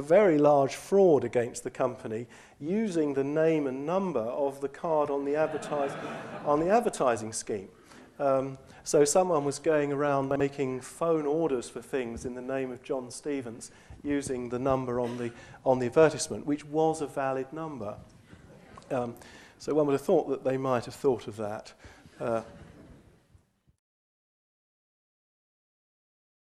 very large fraud against the company using the name and number of the card on the, advertis on the advertising scheme. Um, so someone was going around making phone orders for things in the name of John Stevens using the number on the, on the advertisement, which was a valid number. Um, so one would have thought that they might have thought of that. Uh,